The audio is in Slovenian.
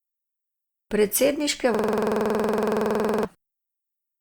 Predsedniške